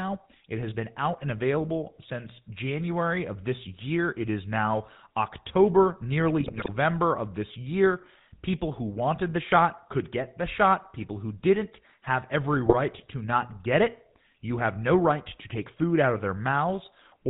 now. It has been out and available since January of this year. It is now October, nearly November of this year. People who wanted the shot could get the shot. People who didn't have every right to not get it. You have no right to take food out of their mouths